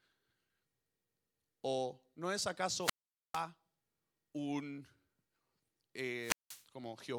¿O no es acaso Abba un eh, como Jehová